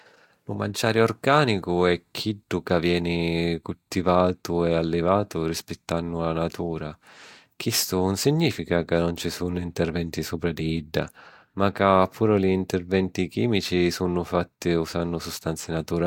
Lu manciari orgànicu è chiddu ca veni culltivatu e allivatu rispittannu la natura. Chistu nun signìfica ca nun ci sunnu nterventi supra di idda, ma ca puru li nterventi chìmici sunnu fatti usannu sustanzi